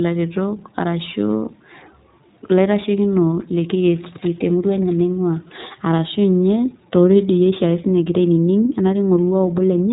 ilaretok arashu ilaitashekinok le KFC,temurua enye naing'ua. Arashu inye toredioi oshiake sinye egira ainining, enaata ing'orua obo lenye,